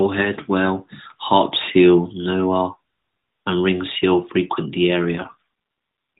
bowhead whale, harp seal, narwhal, and ringed seal frequent the area.